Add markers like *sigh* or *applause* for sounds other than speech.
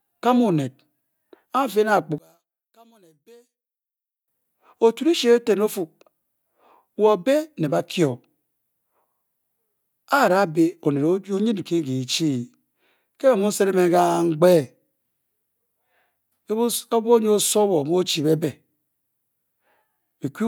kam oned aa-fi ne akpuga kam oned, bei otu dishi eten ofu, wo bei *unintelligible* oned o-nyide nki ki gi chii. Nke mè m mu n sede ben kamgbe kě abuo nyi osowo mu ochi bébě, bi kwu ne